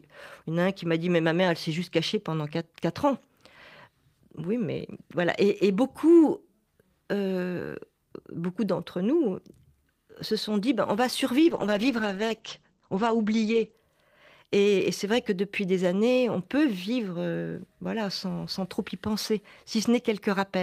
une qui m'a dit, mais ma mère, elle s'est juste cachée pendant 4, 4 ans. Oui, mais voilà. Et, et beaucoup euh, beaucoup d'entre nous se sont dit, ben, on va survivre, on va vivre avec, on va oublier. Et, c'est vrai que depuis des années, on peut vivre euh, voilà, sans, trop y penser, si ce n'est quelques rappels.